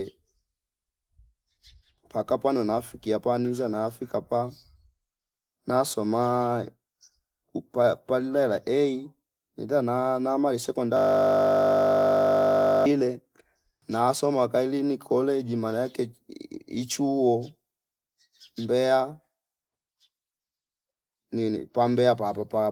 pakapawa nonafikia paniza nafika pa nasoma upaya palela A inda na- nama isekondari uchile nasoma wakaili ni koleji maana ake ii- ichuo Mbeya nini pambeya papo pa-